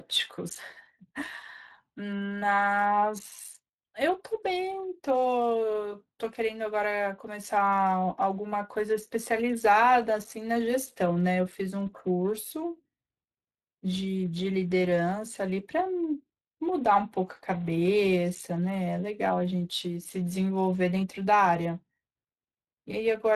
caóticos. Mas eu tô bem, tô, tô querendo agora começar alguma coisa especializada assim na gestão, né? Eu fiz um curso de, de liderança ali para mudar um pouco a cabeça, né? É legal a gente se desenvolver dentro da área. E aí agora